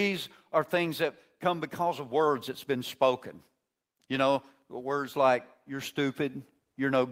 These are things that come because of words that's been spoken. You know, words like, you're stupid, you're no